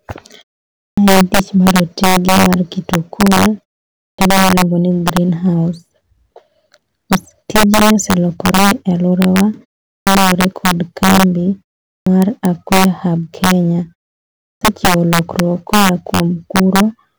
Mae en tich mar otegi mar keto okol kata gima iluongo ni green house . Tijni oselokore e aluorawa kaluwore kod kambi mar Acquaherb Kenya. Osekelo lokruok koa kuom kuro